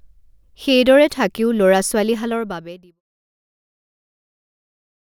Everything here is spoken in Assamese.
সেইদৰে থাকিও লৰা ছোৱালীহালৰ বাবে দিব পৰা গোটেইখিনি সময় দি